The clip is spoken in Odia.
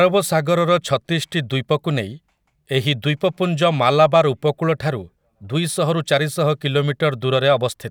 ଆରବ ସାଗରର ଛତିଶଟି ଦ୍ୱୀପକୁ ନେଇ ଏହି ଦ୍ୱୀପପୁଞ୍ଜ ମାଲାବାର୍ ଉପକୂଳଠାରୁ ଦୁଇଶହରୁ ଚାରିଶହ କିଲୋମିଟର ଦୂରରେ ଅବସ୍ଥିତ